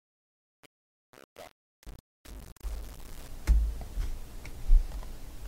Kenneth Dixon, Jared Goff.